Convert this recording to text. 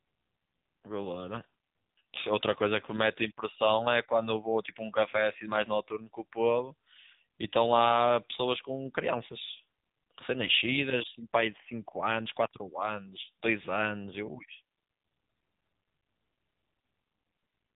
Agora. Outra coisa que me mete impressão é quando eu vou tipo a um café assim mais noturno com o povo e estão lá pessoas com crianças. Recém-nascidas, assim, pai de cinco anos, 4 anos, 2 anos. Eu, ui,